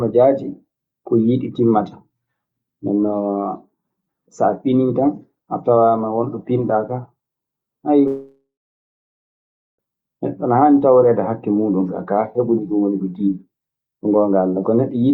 jaati ko yiɗi timmataa. Ndeen non, so a finii tan a tawaama won ɗo pinɗaa kaa. Neɗɗo ana haani tawreede hakke muuɗun kaa, kaa heɓude ɗun woni ko tiiɗi. So ngoonga Alla ko neɗɗo yiɗi